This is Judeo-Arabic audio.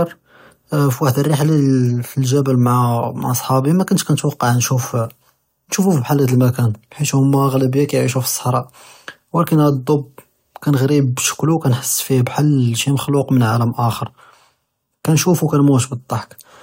אַה פוּחַד אֶלְרִחְלַה לֶגַ'בַּל מְעַא אַה מְעַא Ṣְחַאבִּי מַכַּנְתֵּש כַּאנְ נְתְוַקַע נְשּׁוּף נְשּׁוּפוּ בְּחַאל הַדּ מָקַאן חִית הוּמַא אַغְלַבִּיָה כַּיְעִישּׁוּ פִּלְṣָחְרָא וּלָקִין הַדּ דַּבּ כַּאנְעְרִיב שְׁכְּלוֹ וְכַאנְחִס פִּיהּ בְּחַאל שִׁי מִכְלּוּק מִן עָלַם אַחַר כַּאנְשּׁוּפוּ כַּאנְמוּת בַּאֶלְضَّחַك